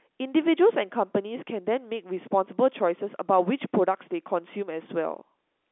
individuals and companies can then make responsible choices about which products they consume as well